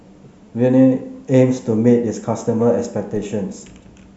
Rene aims to meet its customer expectations